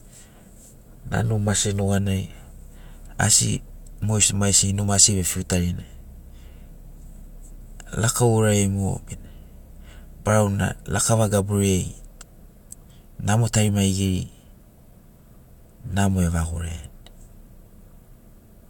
nanu mase nuganai asi mogesi maigesi numa asi vefiutarina laka urariai mogo bena barau na lakava gaburiai namo tarimari geri namo evagoraiani